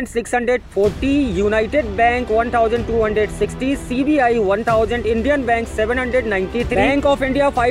United bank 1260 CBI thousand Indian bank three bank of India